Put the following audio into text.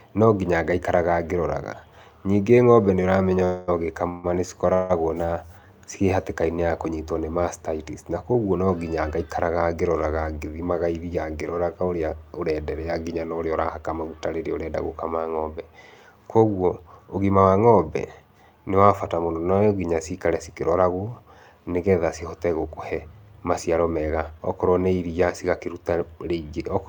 nonginya ngaikaraga ngĩroraga. Ningĩ ng'ombe nĩũramenya ũgĩkama nĩcikoragwo ciĩhatĩkainĩ ya kũnyitwo nĩ macitaitici na kũoguo no nginya ngaikara ngĩroraga, ngĩthimaga iriia, ngĩroraga ũrĩa ũrenderea nginya ũrĩa ũrahaka maguta rĩrĩa ũrenda gũkama ng'ombe. Kũoguo ũgima wa ng'ombe nĩwabata mũno na nonginya cikare cikĩroragwo nĩ getha cihote gũkũhe maciaro mega akorwo nĩ iriia cigakĩruta rĩingĩ, okorwo